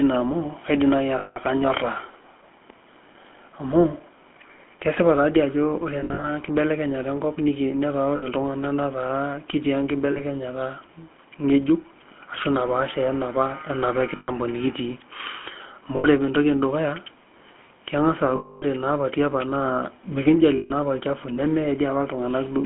kaidim naaji kanyoraa, amu kesipa taadoii ajo ore ena kibelekenyata enkop netaa ore iltungana kitii ekibelekenyata ngejuk ashu napaasha wee napa kitambo nikitii, amu entoki edukuya kengaz aaku kore apa tiapa naa mikijalie apa olshafu nemeeye dii apa iltungana,